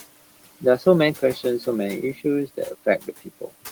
there are so many questions so many issues that affect the people